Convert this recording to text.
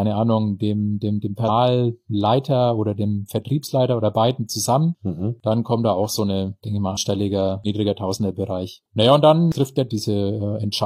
keine Ahnung, dem, dem, dem Personalleiter oder dem Vertriebsleiter oder beiden zusammen zusammen. Mhm. Dann kommt da auch so eine, denke ich mal, einstelliger, niedriger Tausender-Bereich. Naja, und dann trifft ja diese äh,